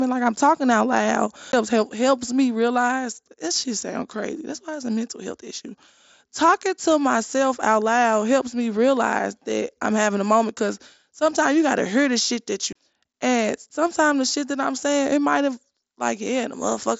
like I'm talking out loud, myself help, helps me realize this shit sound crazy. That's why it's a mental health issue. Talking to myself out loud helps me realize that I'm having a moment because sometimes you gotta hear the shit that you're And sometimes the shit that I'm saying, it might have like, yeah, the motherfucker